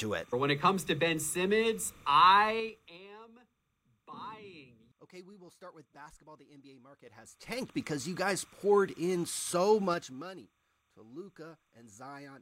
it. When it comes to Ben Simmons, I am buying. Okay, we will start with basketball. The NBA market has tanked because you guys poured in so much money to Luka and Zion,